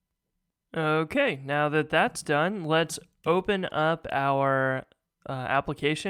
Okay, now that that's done, let's open up our uh, application